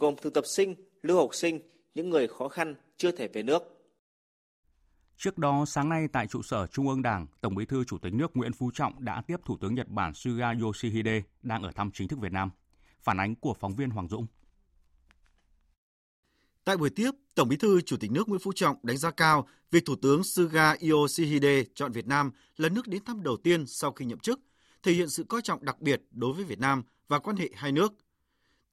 gồm thực tập sinh, lưu học sinh, những người khó khăn chưa thể về nước. Trước đó, sáng nay tại trụ sở Trung ương Đảng, Tổng Bí thư Chủ tịch nước Nguyễn Phú Trọng đã tiếp Thủ tướng Nhật Bản Suga Yoshihide đang ở thăm chính thức Việt Nam. Phản ánh của phóng viên Hoàng Dũng. Tại buổi tiếp, Tổng Bí thư Chủ tịch nước Nguyễn Phú Trọng đánh giá cao việc Thủ tướng Suga Yoshihide chọn Việt Nam là nước đến thăm đầu tiên sau khi nhậm chức, thể hiện sự coi trọng đặc biệt đối với Việt Nam và quan hệ hai nước.